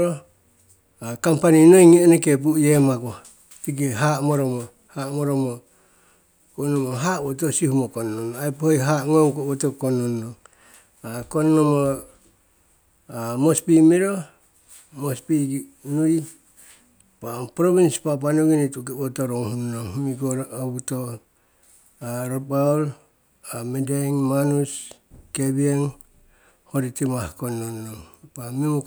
kampani noi ngi inoke pu'uyemaku tiki haha'a moromo, haha'a moromo, konnomo haha'a owotiyo sihumo konnong nong. Ai hoi haha'a ngongku owotiyo konnong nong. konnomo mosbi miro, mosbi ki nui impa ong provins papua niu gini ki tu'uki owotiwo roguhunnong. rabaul, madang, manus, kavieng, hoyori timah konnong nong, impa mimo